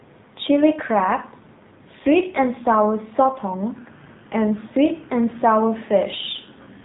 chili crab sweet and sour sotong and sweet and sour fish